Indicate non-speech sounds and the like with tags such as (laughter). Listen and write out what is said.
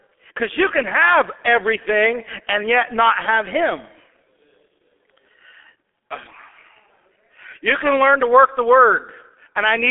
Because you can have everything and yet not have Him. (sighs) You can learn to work the word. And I need